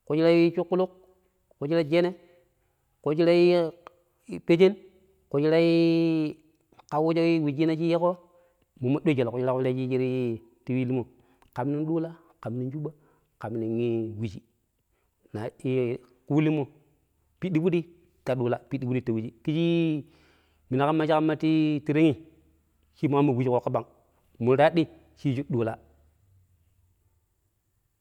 KUshira shukku lukƙushira jene, ƙushira peshen ƙushira ƙauwujo wauciina shi yiiƙo, mommo ɗoi jwal ƙushira-ƙushira shi yiiji ti ƙuulimo, ƙam nong ɗuula ƙam nong shuba ƙam nong wuji. nai ƙuuli mo, piddi fuɗi ta ɗuula piddi fuɗi ta wuji kiji minu ƙamma shi ƙamma ti te'ngi shiimu ƙamma wuji ƙooƙƙo ɓang mu raɗɗi shiyu ɗuula.